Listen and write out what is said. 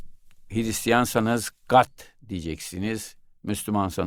Hristiyansanız gat diyeceksiniz. Müslümansanız